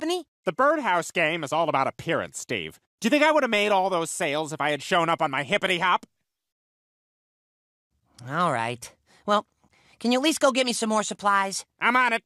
company? The birdhouse game is all about appearance, Steve. Do you think I would have made all those sales if I had shown up on my hippity hop? All right. Well, can you at least go get me some more supplies? I'm on it.